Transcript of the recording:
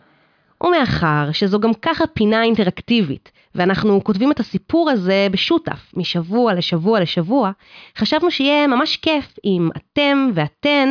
ומאחר שזו גם ככה פינה אינטראקטיבית, ואנחנו כותבים את הסיפור הזה בשותף, משבוע לשבוע לשבוע, חשבנו שיהיה ממש כיף אם אתם ואתן